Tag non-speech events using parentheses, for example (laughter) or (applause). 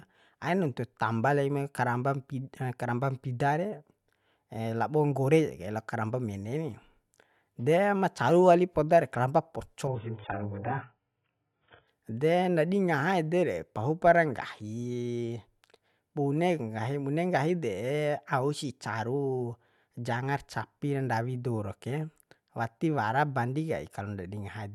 ain nuntu tamba lim karamba mpida karamba mpida re labo nggore lo kai karamba mene ni (noise) de macaru wali poda re karamba poco sih macaru poda de ndadi ngaha ede re pahupara nggahi bune nggahimu bune nggahi de ausi caru jangar capi ndawi dou ro ke wati warabandi kai kalo ndadi ngaha